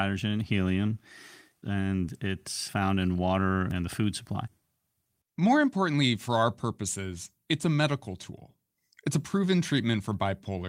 hydrogen and helium, and it's found in water and the food supply. More importantly, for our purposes, it's a medical tool. It's a proven treatment for bipolar